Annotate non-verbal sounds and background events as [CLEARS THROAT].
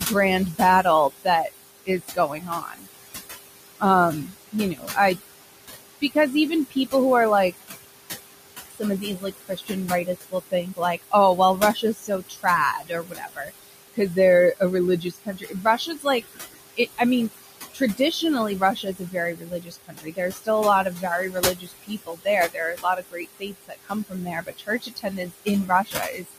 grand battle that is going on. Um, you know, I, because even people who are like, some of these like Christian rightists will think like, oh, well, Russia's so trad or whatever because they're a religious country. Russia's like, [CLEARS THROAT] it, I mean, traditionally Russia is a very religious country. There's still a lot of very religious people there. There are a lot of great saints that come from there, but church attendance in Russia is